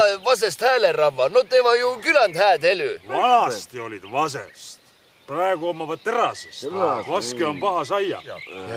vasest häälerava, no tema ju küland hääd elü. vanasti olid vasest praegu omavad terasest. Ah, vaske on paha saia.